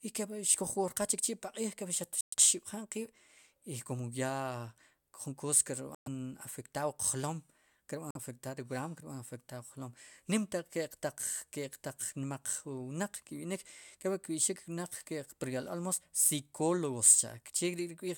xkuj woorqaaj chikchi' paq'iij kepli xaq xtiq xib'jan qiib' i kun yaa jun koos kirb'an afectarr wuq jlom kirb'an afectar ri wraam wuq jlom nim ke'q taq ke'q ta nmaq wnaq ki'b'inik kepli kb'i'xik wnaq pur yolb'al moos sikologos cha' kek'ri kb'iij